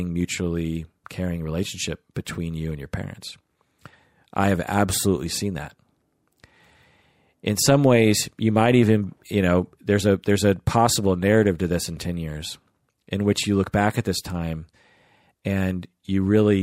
mutually caring relationship between you and your parents. I have absolutely seen that. In some ways, you might even, you know, there's a there's a possible narrative to this in 10 years in which you look back at this time and you really